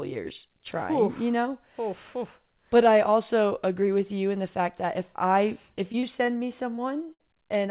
years trying, oof, you know? Oof, oof. But I also agree with you in the fact that if I if you send me someone and